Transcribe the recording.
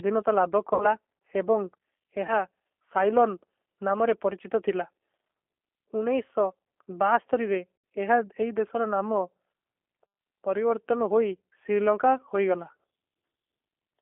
ସ୍ଵାଧିନତ ଲାବକ ଓଲା ଏବଂଗ ଏହା ସାଇଲୋନ ନାମରେ ପରିଛିତ। ଥିଲା ରେ ଏହା ଏକ ଦେଶର ନାମୋ ପରିଵର୍ତନ ହୋଈ ସ୍ରିଲଂକା ହୋଈ ଗଳା।